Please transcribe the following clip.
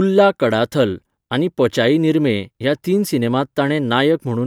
उल्ला कडाथल आनी पचाई निरमे ह्या तीन सिनेमांत ताणें नायक म्हणून